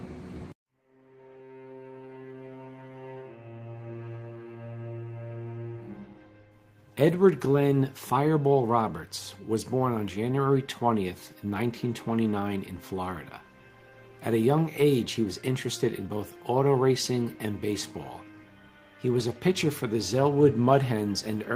Edward Glenn Fireball Roberts was born on January 20th, 1929, in Florida. At a young age, he was interested in both auto racing and baseball. He was a pitcher for the Zellwood Mudhens and